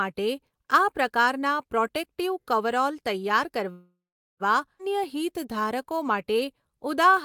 માટે આ પ્રકારના પ્રોટેક્ટિવ કવરઓલ તૈયાર કરવા અન્ય હિતધારકો માટે